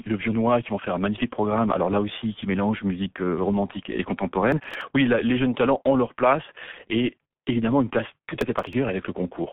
vieux noir qui vont faire un magnifique programme. Alors là aussi, qui mélange musique euh, romantique et contemporaine. Oui, les jeunes talents ont leur place et évidemment une place tout à fait particulière avec le concours.